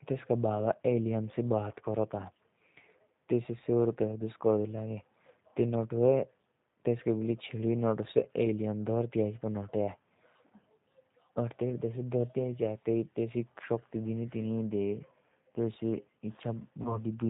एलियनो की गलती से धरतीयाच